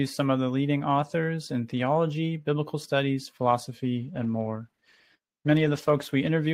some of the leading authors in theology, biblical studies, philosophy, and more. Many of the folks we interview